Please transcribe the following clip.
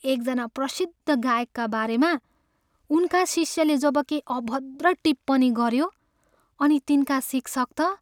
एकजना प्रसिद्ध गायकका बारेमा उनका शिष्यले जब केही अभद्र टिप्पणी गऱ्यो अनि तिनका शिक्षक त